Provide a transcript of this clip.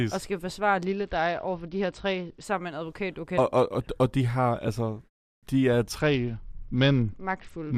og skal forsvare lille dig over for de her tre sammen med en advokat, du kan. Og, og, og, og de har, altså, de er tre mænd, magtfulde,